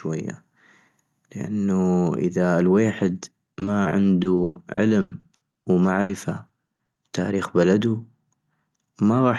شوية -لانو الويحد اذا ما عندو علم ومعرفة بتاريخ بلدو ما غاح